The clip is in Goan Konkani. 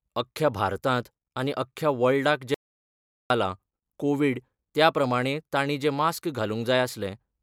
अख्ख्या भारतांत आनी अख्ख्या वर्ल्डाक जें जालां, कोवीड त्या प्रमाणे ताणी जें मास्क घालूंक जाय आसलें